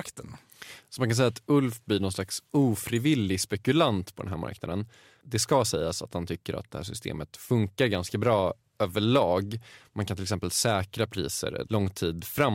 Så man kan säga att Ulf blir någon slags ofrivillig spekulant på den här marknaden. Det ska sägas att han tycker att det här systemet funkar ganska bra överlag. Man kan till exempel säkra priser lång tid